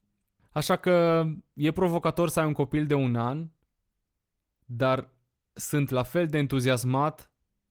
Așa că e provocator să ai un copil de un an, dar sunt la fel de entuziasmat